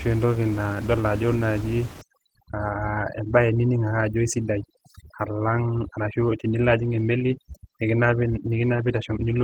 embae nining ake ajo keisidai orashu tenilo ajing emeli nikinapi